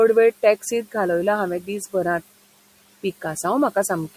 वेळ टॅक्सींत घालयलो हांवें दीसभरांत. पिकासांव म्हाका सामकें.